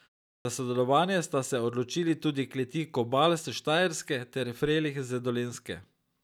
Za sodelovanje sta se odločili tudi kleti Kobal s Štajerske ter Frelih z Dolenjske.